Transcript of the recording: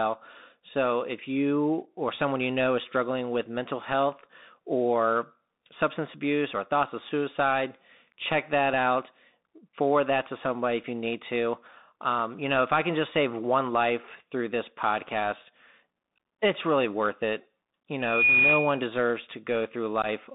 well. So if you or someone you know is struggling with mental health or substance abuse or thoughts of suicide, check that out. Forward that to somebody if you need to um, you know, if I can just save one life through this podcast, it's really worth it. You know, no one deserves to go through life